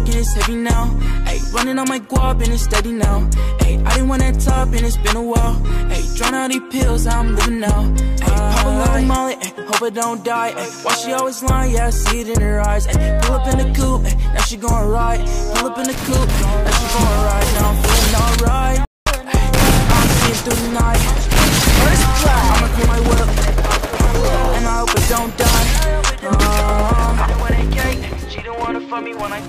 and it's heavy now. Ayy, running on my guap and it's steady now. Ayy, I didn't want that top and it's been a while. Ayy, drown out these pills, how I'm living now. Ayy, pop a little molly, ayy, hope I don't die. Ayy, why she always lying? Yeah, I see it in her eyes. Ayy, pull up in the coupe, ayy, now she gon' right. Pull up in the coupe, now she gon' right. for me when I am